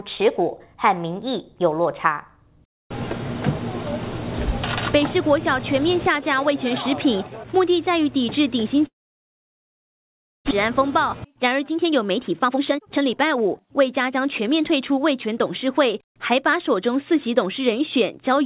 持股，和民意有落差。北市国小全面下架味全食品，目的在于抵制鼎新安风暴。然而，今天有媒体放风声，称礼拜五魏家将全面退出味全董事会，还把手中四席董事人选交